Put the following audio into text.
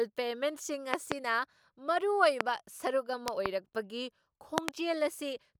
ꯄꯦꯃꯦꯟꯠꯁꯤꯡ ꯑꯁꯤꯅ ꯃꯔꯨꯑꯣꯏꯕ ꯁꯔꯨꯛ ꯑꯃ ꯑꯣꯏꯔꯛꯄꯒꯤ ꯈꯣꯡꯖꯦꯜ ꯑꯁꯤ